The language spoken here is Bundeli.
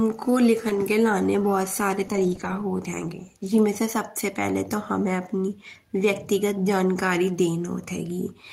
को लिखन के लाने बहुत सारे तरीका होत हेंगें। जिमे तो सबसे पहले तो हामे अपनी व्यक्तिगत जानकारी देन होत हेगी।